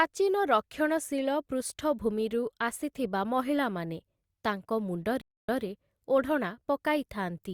ପ୍ରାଚୀନ ରକ୍ଷଣଶୀଳ ପୃଷ୍ଠଭୂମିରୁ ଆସିଥିବା ମହିଳାମାନେ ତାଙ୍କ ମୁଣ୍ଡରେ ଓଢ଼ଣା ପକାଇଥାନ୍ତି